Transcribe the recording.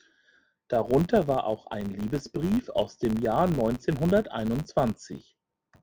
Darunter war auch ein Liebesbrief aus dem Jahr neunzehnhunderteinundzwanzig.